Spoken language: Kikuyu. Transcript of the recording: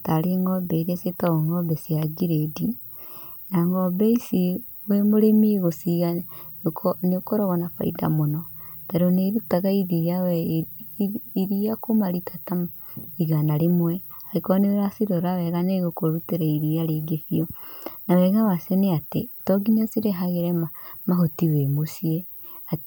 taarĩ ngombe iria cietagwo ngombe cia ngirendi. Na ngombe ici wĩ mũrĩmi gũciga nĩ ũkoragwo na baita mũno. Tondũ nĩ irutaga iria we, iria kuma rita ta igana rĩmwe. Angikorwo nĩ ũracirora wega nĩigũkũrutĩra iria rĩingĩ biu. Na wega wacio nĩ atĩ, to nginya ũcirehagĩre mahuti wi mucii, atĩ